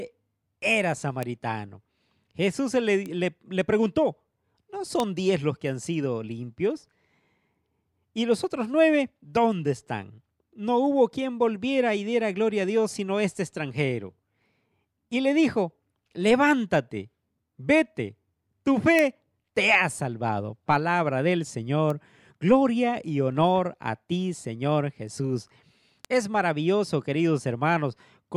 era samaritano. Jesús le, le preguntó, no son diez los que han sido limpios. ¿Y los otros nueve dónde están? No hubo quien volviera y diera gloria a Dios sino este extranjero. Y le dijo, levántate, vete, tu fe te ha salvado. Palabra del Señor, gloria y honor a ti, Señor Jesús. Es maravilloso, queridos hermanos,